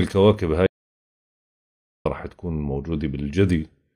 الكواكب هاي راح تكون موجودة بالجدي